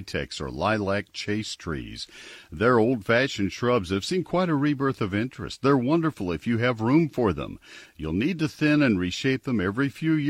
vitex or lilac chaste trees? They're old fashioned shrubs have seen quite a rebirth of interest. They're wonderful if you have room for them. You'll need to thin and reshape them every few